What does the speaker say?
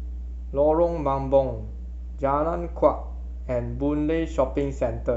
Lorong Mambong Jalan Kuak and Boon Lay Shopping Centre